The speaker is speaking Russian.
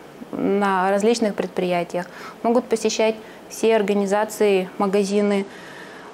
на различных предприятиях. Могут посещать все организации, магазины,